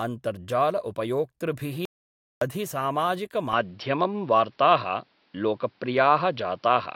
अन्तर्जालउपयोक्तृभिः अधिसामाजिकमाध्यमं वार्ताः लोकप्रियाः जाताः।